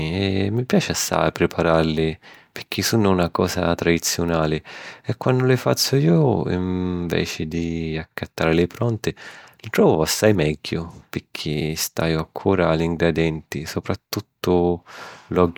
e mi piaci assai priparalli pirchì sunnu na cosa tradiziunali e quannu li fazzu iu, inveci di accattàrili pronti, li trovu assai megghiu pirchì staju accura a l’ingredienti, supratuttu l’ogghiu